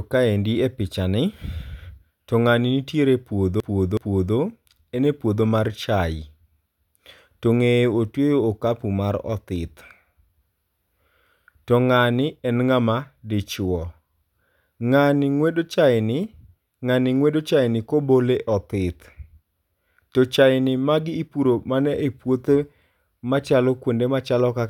kaendi e picha ni to ng'ani nitiere e puodho. En e puodho mar chai. To ng'eye otweyo okapu mar othith. To ng'ani en ng'ama dichuo. Ng'ani ng'wedo chai ni. Ng'ani ng'wedo chai ni ni kobole othith. To chain ni magi ipuro mane e puothe machalo kuonde machalo kaka